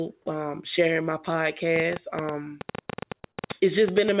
um, sharing my podcast. Um, it's just been